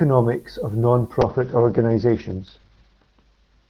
economics of nonprofit organizations.